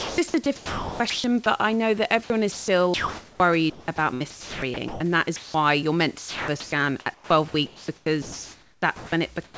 is this a difficult question? But I know that everyone is still worried about miscarrying, and that is why you're meant to have a scan at 12 weeks because that's when it